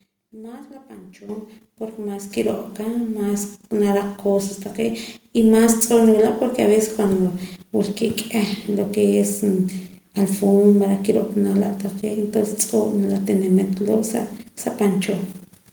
maas la pan choo porke maas kiro'ka maas naraq cosas taqee' y maas tz'oo' niwila' porke aveces cuando wulkee' k'ieh lo ke es alfombra kiro'ka nala' taqee' entonce tz'oo' la tinimit loo' sa pan chooo